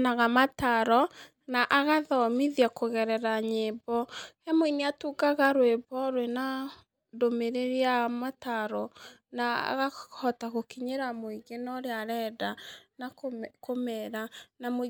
mataro na agathomithia kũgerera nyĩmbo he mũini atungaga nyĩmbo rwĩna ndũmĩrĩri ya mataro na akahota gũkinyĩra mũingĩ na ũrĩa arenda kũmera na mũingĩ